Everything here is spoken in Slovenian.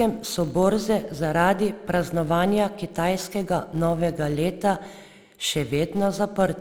so borze zaradi praznovanja kitajskega novega leta še vedno zaprte.